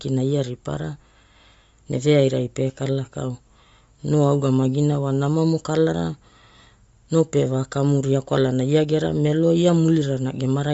ia ripara, ne veairai pekala kau. No augamagina wa namamo kalara no pevakamuria kwalana ia gera melo, ia mulirana gemaragena